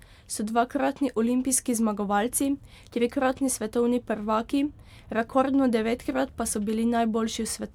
so dvakratni olimpijski zmagovalci, trikratni svetovni prvaki, rekordno devetkrat pa so bili najboljši v